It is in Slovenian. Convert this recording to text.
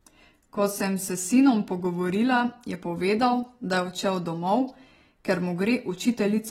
Ko sem se s sinom pogovorila, je povedal, da je odšel domov, ker mu gre učiteljica